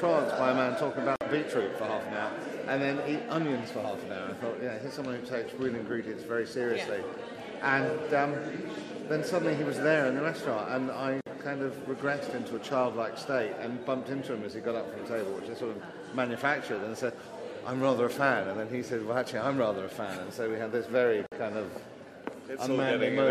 entranced by a man talking about beetroot for half an hour and then eat onions for half an hour. I thought, yeah, here's someone who takes real ingredients very seriously. Yeah. And um, then suddenly he was there in the restaurant and I kind of regressed into a childlike state and bumped into him as he got up from the table, which I sort of manufactured and said, I'm rather a fan. And then he said, well, actually, I'm rather a fan. And so we had this very kind of it's unmanly